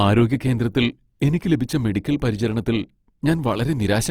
ആരോഗ്യ കേന്ദ്രത്തിൽ എനിക്ക് ലഭിച്ച മെഡിക്കൽ പരിചരണത്തിൽ ഞാൻ വളരെ നിരാശനാണ്.